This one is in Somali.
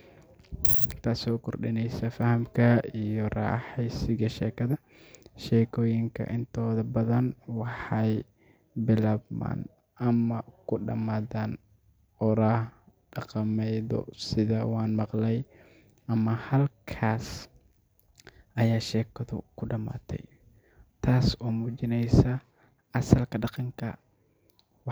taasoo kordhinaysa fahamka iyo raaxaysiga sheekada. Sheekooyinka intooda badan waxay bilaabmaan ama ku dhammaadaan oraah dhaqameedyo sida "waan maqlay" ama "halkaas ayaa sheekadu ku dhammaatay," taas oo muujinaysa asalka dhaqanka.